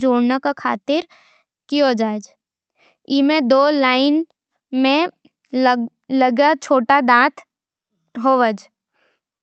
जोड़ण खातर होवे। ई में दो लाइन में लगे छोटे दांत होवे।